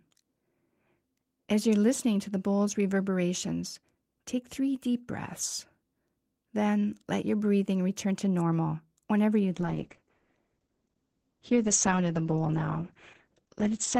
As you're listening to the bowl's reverberations, take three deep breaths. Then let your breathing return to normal whenever you'd like. Hear the sound of the bowl now. Let it center